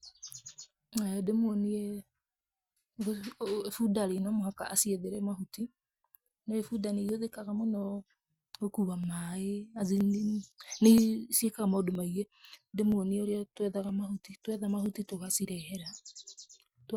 ndĩmuonie bunda rĩ, no mũhaka aciethere mahuti. Nĩ ũĩ bunda nĩ ihũthĩkaga mũno gũkua maĩ, azin nĩ ciĩkaga maũndũ maingĩ. Ndĩmuonie ũrĩa tũethaga mahuti, twetha mahuti tũgacirehera,